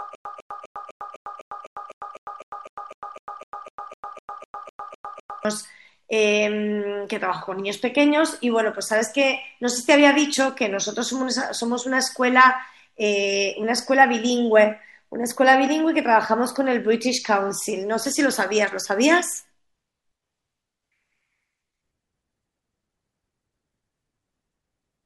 niños, eh, que trabajo con niños pequeños. Y bueno, pues sabes que, no sé si te había dicho que nosotros somos, somos una escuela, eh, una escuela bilingüe, una escuela bilingüe que trabajamos con el British Council. No sé si lo sabías, ¿lo sabías?